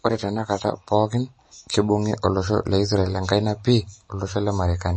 Ore tenkata pooki kibungi olosho leIsrael enkaina pii olosho lemarekani